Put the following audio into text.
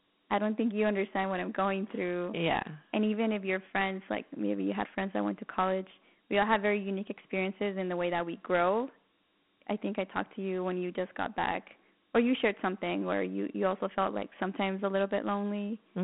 I don't think you understand what I'm going through. Yeah. And even if your friends, like maybe you had friends that went to college, we all have very unique experiences in the way that we grow I think I talked to you when you just got back, or you shared something where you you also felt like sometimes a little bit lonely.